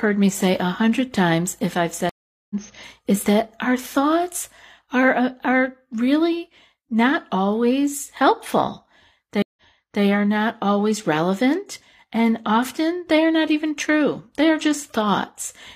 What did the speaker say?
heard me say a hundred times, if I've said once, is that our thoughts are uh, are really not always helpful. They are not always relevant. And often they are not even true. They are just thoughts.